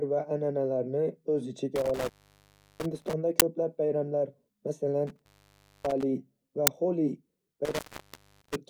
va an'analarni o'z ichiga Hindistonda ko'plab bayramlar, masalan, va Holi